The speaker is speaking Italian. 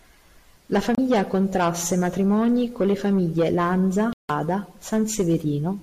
La famiglia contrasse matrimoni con le famiglie Lanza, Moncada, Sanseverino,